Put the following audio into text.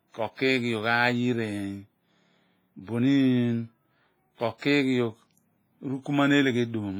ko kiighi gogh oban i reeny bunim ko kighi gogh rukumuan eleghedum